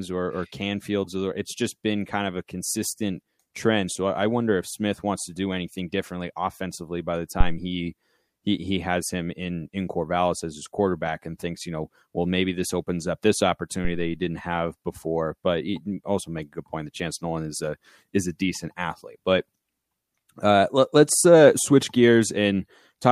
or or Canfields, or it's just been kind of a consistent trend. So I wonder if Smith wants to do anything differently offensively by the time he he, he has him in in Corvallis as his quarterback and thinks, you know, well, maybe this opens up this opportunity that he didn't have before. But also make a good point that Chance Nolan is a is a decent athlete. But uh, let, us uh, switch gears and talk